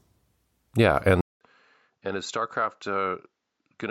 yeah, and and is StarCraft uh, going to